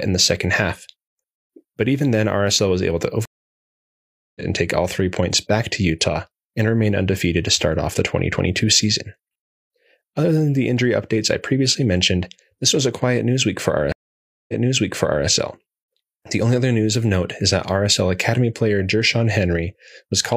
in the second half. But even then, RSL was able to overcome and take all three points back to Utah and remain undefeated to start off the 2022 season. Other than the injury updates I previously mentioned, this was a quiet news week for RSL. The only other news of note is that RSL Academy player Jershon Henry was called